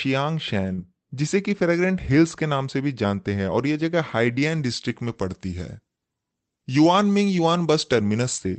Xiang शैन जिसे कि fragrant hills के नाम से भी जानते हैं और ये जगह हाइडियन डिस्ट्रिक्ट में पड़ती है Yuan Ming Yuan bus terminus से